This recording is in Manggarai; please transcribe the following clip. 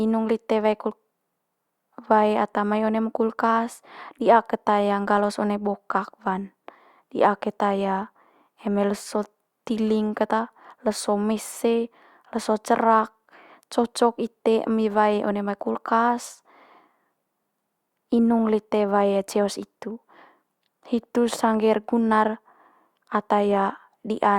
inung lite wae wae ata mai one mai kulkas, di'a keta nggalos one bokak wan. Di'a keta eme leso tiling keta, leso mese, leso cerak cocok ite emi wae one mai kulkas inung lite wae ceos hitu. Hitu sangge'r guna'r ata di'an